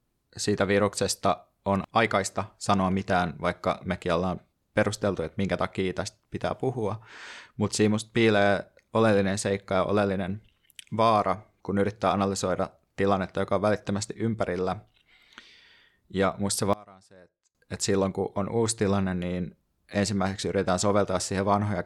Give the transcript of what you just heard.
siitä viruksesta on aikaista sanoa mitään, vaikka mekin ollaan perusteltu, että minkä takia tästä pitää puhua. Mutta siinä musta piilee oleellinen seikka ja oleellinen vaara, kun yrittää analysoida tilannetta, joka on välittömästi ympärillä. Ja musta se vaara on se, että että silloin kun on uusi tilanne, niin ensimmäiseksi yritetään soveltaa siihen vanhoja